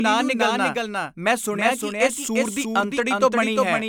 ਗੋਲੀ ਨੂੰ ਨਾ ਨਿਗਲਨਾ । ਮੈਂ ਸੁਣਿਆ ਕਿ ਇਹ ਸੂਰ ਦੀ ਅੰਤੜੀ ਤੋਂ ਬਣੀ